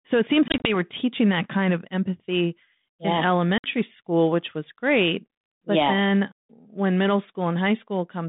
So it seems like they were teaching that kind of empathy yes. in elementary school, which was great. But yes. then when middle school and high school comes